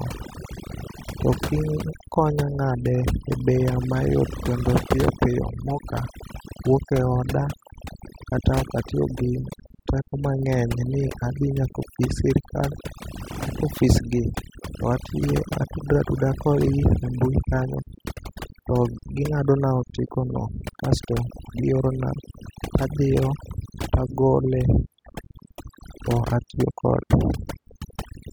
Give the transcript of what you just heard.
no. To gikonya ng'ade e bei mayot kendo piyo piyo moka wuok e oda. Kata okatiyo gi teko mang'eny ni nadhi nyaka e ofis sirikal kata ofis gi. To atiye atudra atuda kodgi e mbui kanyo to ging'ado na otiko no, kasto giorona. Tadhiyo, tagole, to atiyo kode.